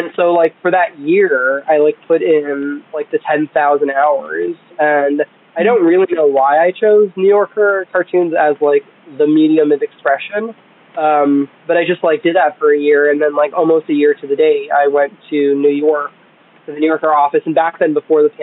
so like for that year, I like put in like the ten thousand hours and I don't really know why I chose New Yorker cartoons as like the medium of expression. Um, but I just like did that for a year, and then like almost a year to the day, I went to New York to the New Yorker office. And back then, before the